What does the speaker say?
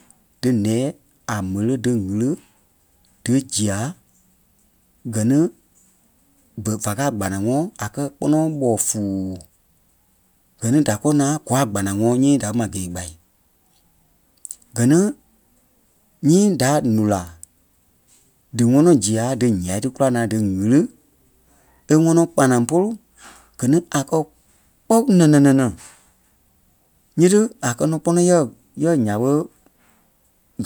dí nɛɛ a m̀ele dí ɣili dí zia gɛ ni fe- và káa a kpanaŋɔɔ a gɛ̀ kpɔnɔ ɓɔɔ-fui. Gɛ ni da kɔɔ naa kɔɔ a kpanaŋɔɔ nyii da kɛ̀ mai ge-gbaa. Gɛ ni nyii da lula dí ŋɔnɔ zîa dí ǹya dí ɣili e ŋɔnɔ kpanaŋ pôlu gɛ ni a kɛ kpɔ́ nene-nenê nyiti a kɛ nɔ kpɔnɔ yɛ, yɛ́ nya ɓé